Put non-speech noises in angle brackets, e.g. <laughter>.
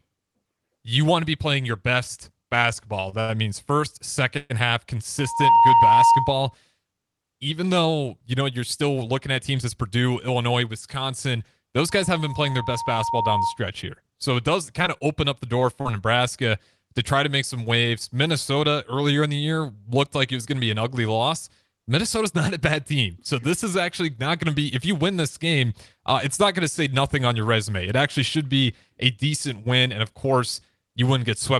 you want to be playing your best basketball. That means first, second half, consistent, good basketball. Even though, you know, you're still looking at teams as Purdue, Illinois, Wisconsin, those guys haven't been playing their best basketball down the stretch here. So it does kind of open up the door for Nebraska to try to make some waves. Minnesota earlier in the year looked like it was going to be an ugly loss. Minnesota's <laughs> not a bad team. So this is actually not going to be, if you win this game, uh, it's not going to say nothing on your resume. It actually should be a decent win. And of course, you wouldn't get swept